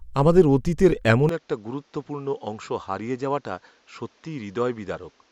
আমাদের অতীতের এমন একটা গুরুত্বপূর্ণ অংশ হারিয়ে যাওয়াটা সত্যিই হৃদয়বিদারক।